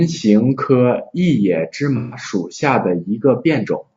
形科异野芝麻属下的一个变种。